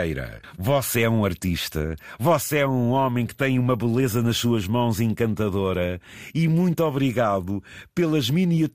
Figueira, você é um artista, você é um homem que tem uma beleza nas suas mãos encantadora e muito obrigado pelas miniaturas